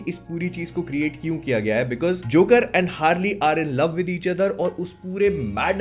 इस पूरी चीज को क्रिएट क्यों किया गया है because Joker and Harley are in love with each other और उस पूरे